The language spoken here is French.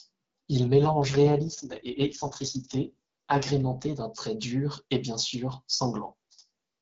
Il mélange réalisme et excentricité, agrémentés d'un trait dur et bien sûr sanglant.